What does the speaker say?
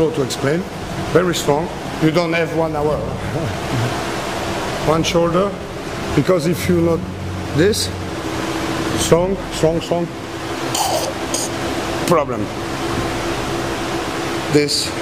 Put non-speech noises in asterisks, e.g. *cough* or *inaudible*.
to explain. Very strong. You don't have one hour. *laughs* one shoulder because if you not this strong strong strong problem this